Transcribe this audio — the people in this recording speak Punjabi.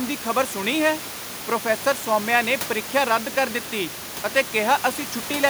ਦੀ ਖਬਰ ਸੁਣੀ ਹੈ? ਪ੍ਰੋਫੈਸਰ ਸੌਮਿਆ ਨੇ ਪ੍ਰੀਖਿਆ ਰੱਦ ਕਰ ਦਿੱਤੀ ਅਤੇ ਕਿਹਾ ਅਸੀਂ ਛੁੱਟੀ ਲੈ